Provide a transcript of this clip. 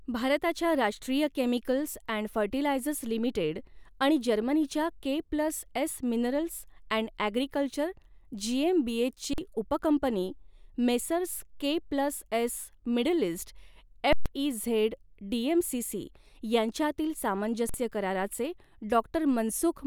भारताच्या Rashtriya chemicals and fertilisers limited आणि जर्मनीच्या K plus S minerals and agriculture जीएमबीएचची उपकंपनी Messrs K plus S Middle East FZE DMCC यांच्यातील सामंजस्य कराराचे डॉ मनसुख